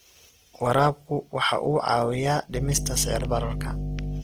Waraabku waxa uu caawiyaa dhimista sicir bararka.